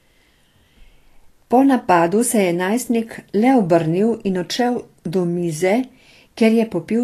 Po napadu se je najstnik le obrnil in odšel do mize, kjer je popil